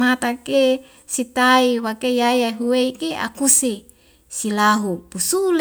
tamata ke sitai wake yayai huweike akuse silahu pusule